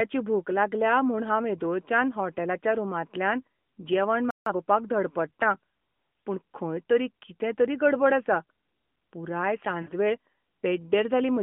भूक लागल्या म्हूण हांव हेदोळच्यान होटॅलाच्या रुमांतल्यान जेवण मागोवपाक धडपडटां, पूण खंय तरी कितें तरी गडबड आसा, पुराय सांजवेळ पेड्डेर जाली म्हजी.